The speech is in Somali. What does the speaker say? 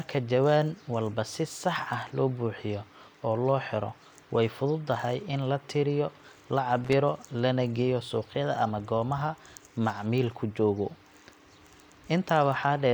Marka jawaan walba si sax ah loo buuxiyo oo loo xiro, way fududahay in la tiriyo, la cabbiro, lana geeyo suuqyada ama goobaha macmiilku joogo. Intaa waxaa dheer,